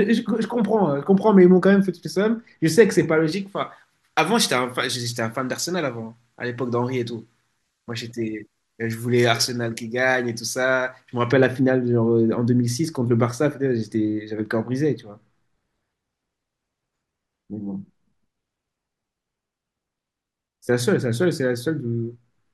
je, je- je comprends, euh, je comprends, mais ils m'ont quand même fait le seum. Je sais que c'est pas logique. Enfin, avant, j'étais un, fa- j'étais un fan d'Arsenal avant, à l'époque d'Henri et tout. Moi, j'étais, je voulais Arsenal qui gagne et tout ça. Je me rappelle la finale genre, euh, en 2006 contre le Barça. putain, J'étais, j'avais le cœur brisé, tu vois. Mais bon, c'est la seule, c'est la seule, c'est la seule de